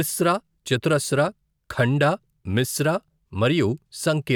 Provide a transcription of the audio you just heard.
త్రిశ్ర, చతురశ్ర, ఖండ, మిశ్ర, మరియు సంకీర్ణ